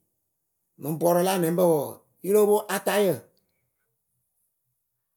mɨŋ bɔɔrǝ la anɛŋbǝ wɔɔ yj lóo pwo atayǝ,